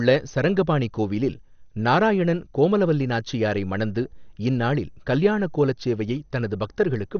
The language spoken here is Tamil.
உள்ள சரங்கபாணி கோவிலில், நாராயணன் கோமலவல்லி நாச்சியாரை மணந்து, இந்நாளில் கல்யாண கோலச் சேவையை தனது பக்தர்களுக்கு